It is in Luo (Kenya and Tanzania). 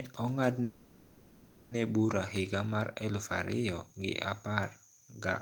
ong`adne bura higa mar aluf ariyo gi apar ga